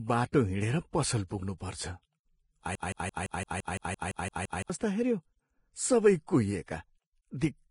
बाटो हिँडेर पसल पुग्नुपर्छ, अवस्था हेऱ्यो, सबै कुहिएका। दिक्क